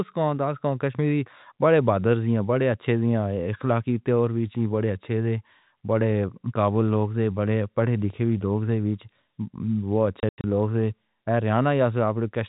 تُشکا کے کشمیری بڑے بادشاہ تھے۔ بڑے اچھے سے اخلاقی طور وچ بڑے اچھے سے بڑے قابل لوگ تھے۔ بڑے پڑھے لکھے لوگ تھے۔ وہ اچھے اچھے لوگ تھے۔ یا تو آپ